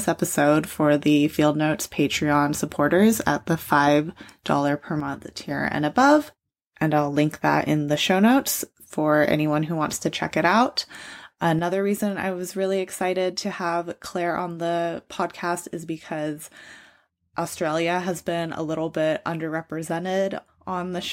episode for the Field Notes Patreon supporters at the $5 per month tier and above. And I'll link that in the show notes for anyone who wants to check it out. Another reason I was really excited to have Claire on the podcast is because Australia has been a little bit underrepresented on the